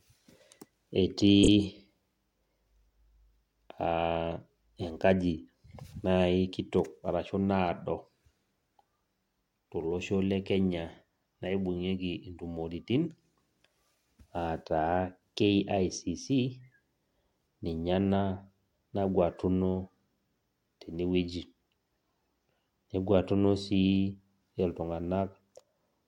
etii enkaji naaji kitok ashu naado, tolosho le Kenya naibung'ieki intumoritin, ataa KICC ninye ena nagwatuno tene wueji. Kegwatuno sii iltung' ana